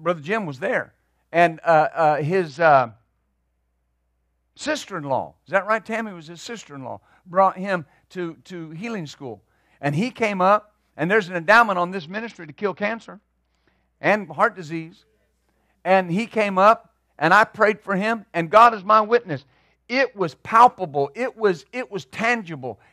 Brother Jim was there, and uh, uh, his uh, sister in law, is that right, Tammy? was his sister in law, brought him to, to healing school. And he came up, and there's an endowment on this ministry to kill cancer and heart disease. And he came up, and I prayed for him, and God is my witness. It was palpable, it was, it was tangible,